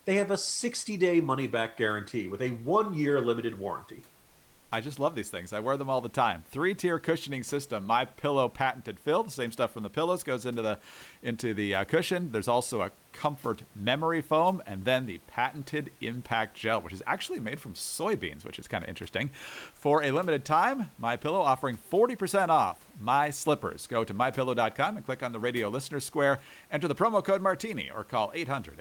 they have a 60 day money back guarantee with a one year limited warranty. I just love these things. I wear them all the time. Three tier cushioning system. My pillow patented fill. The same stuff from the pillows goes into the into the uh, cushion. There's also a comfort memory foam, and then the patented impact gel, which is actually made from soybeans, which is kind of interesting. For a limited time, My Pillow offering 40% off my slippers. Go to mypillow.com and click on the radio listener square, enter the promo code Martini, or call 800